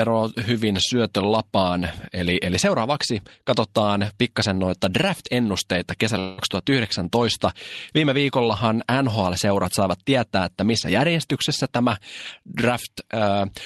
Tero hyvin syötön lapaan. Eli, eli seuraavaksi katsotaan pikkasen noita draft-ennusteita kesälle 2019. Viime viikollahan NHL-seurat saivat tietää, että missä järjestyksessä tämä draft äh,